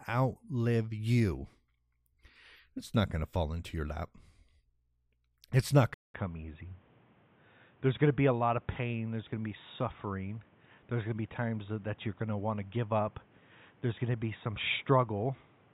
outlive you. It's not going to fall into your lap. It's not going to come easy. There's going to be a lot of pain. There's going to be suffering. There's going to be times that you're going to want to give up. There's going to be some struggle